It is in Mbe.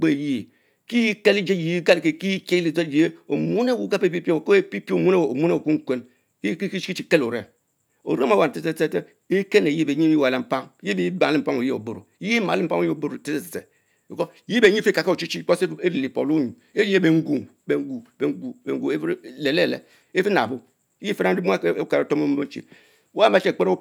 yeh chi kie kel ejiee yie gaue kie kie kie yeh ledzor, eyeh omuen owe kali kie beh pie pie omuen oweh okuen- kuen, kie yeh kie chiko kel orem orem, awa tse tse tse ekenleye benym ewa lapam yie malo mpam oyeh obun tseh tseh tseh, ekenle ye benym ewa lapam yie malo mpam oyeh obuw tseh tseh tseh, yieh benym efikalkie ochechi beeause erie le lepom le wuuyu, euèh bengu, bengu, beguu benzuereny, leleh leleh Efmabo, yeau fma mom ehh okara otuomeh mom owe waba wab bey chie